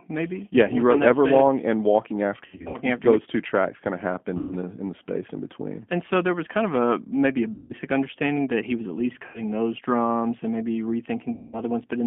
maybe. Yeah, he wrote Everlong space. and Walking After You. Walking After Those you. two tracks kind of happened the in the space in between. And so there was kind of a maybe a basic understanding that he was at least cutting those drums and maybe rethinking other ones. But in